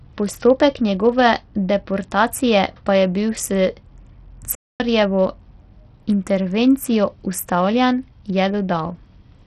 Postopek njegove deportacije pa je bil s Cerarjevo intervencijo ustavljen, je dodal.